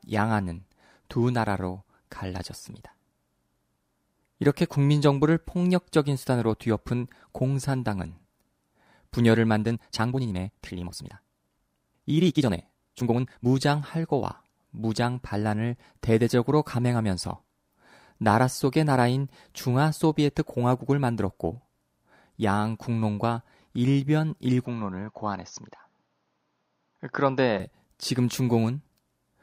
양안은 두 나라로 갈라졌습니다. 이렇게 국민정부를 폭력적인 수단으로 뒤엎은 공산당은 분열을 만든 장본인임에 틀림없습니다. 이 일이 있기 전에 중공은 무장 할거와 무장 반란을 대대적으로 감행하면서 나라 속의 나라인 중화 소비에트 공화국을 만들었고 양 국론과 일변 일국론을 고안했습니다. 그런데 지금 중공은